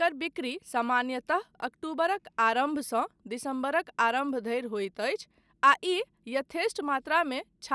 बिक्री सामान्यतः अक्टूबरक आरम्भसँ दिसम्बरक आरम्भ धरि होइत अछि आ ई यथेष्ट मात्रामे